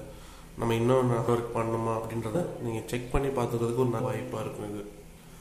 நம்ம இன்னும் ஒர்க் பண்ணணுமா அப்படின்றத நீங்கள் செக் பண்ணி பார்த்துக்கிறதுக்கு ஒரு வாய்ப்பாக இருக்கும் இது